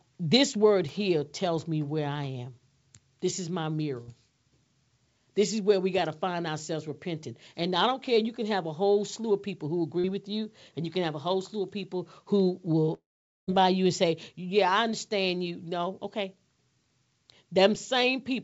this word here tells me where I am. This is my mirror. This is where we got to find ourselves repenting. And I don't care, you can have a whole slew of people who agree with you, and you can have a whole slew of people who will by you and say, Yeah, I understand you. No, okay. Them same people